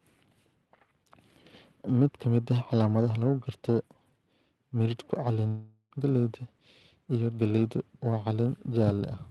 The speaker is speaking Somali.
Mid ka mid ah calaamadaha lagu garto miridhku caleen gallayda iyo galleydu waa caleen jaalle ah.